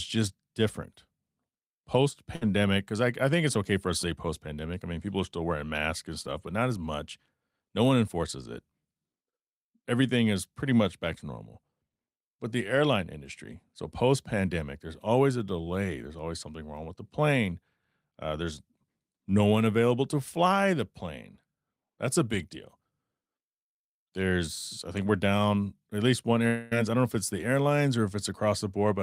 just different post pandemic. Because I, I think it's okay for us to say post pandemic. I mean, people are still wearing masks and stuff, but not as much. No one enforces it. Everything is pretty much back to normal. But the airline industry, so post pandemic, there's always a delay. There's always something wrong with the plane. Uh, there's no one available to fly the plane. That's a big deal. There's, I think we're down at least one airlines. I don't know if it's the airlines or if it's across the board, but